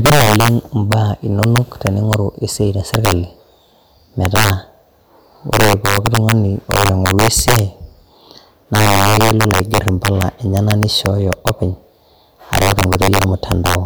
naleng ibaa inonok, tening'oru esiai tesirkali, metaa ore pooki tungani olo aing'oru esiai naa ninye ake lolo aiger impala enyenak nishooyo openy. areu tenkoitoi ormutandao.